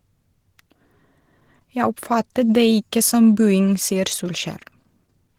- Jeg oppfattet det ikke som buing, sier Solskjær.